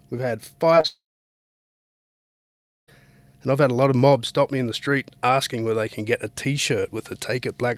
We've had five And I've had a lot of mobs stop me in the street asking where they can get a t shirt with the Take It Black